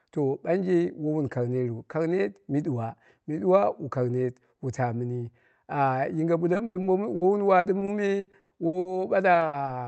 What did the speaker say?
to ɓanje wowun kang neru kang net mɨ duwa, mɨ ɗuwa wu kang net wu taimɨni. Yinge ɓullo mɨ woi wun ɗima wun wau, woi ɓala